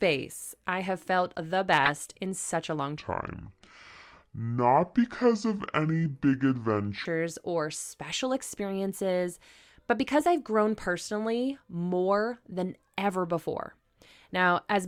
space. I have felt the best in such a long time. Not because of any big adventures or special experiences, but because I've grown personally more than ever before. Now, as